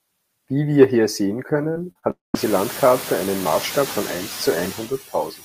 Wie wir hier sehen können, hat diese Landkarte einen Maßstab von eins zu einhunderttausend.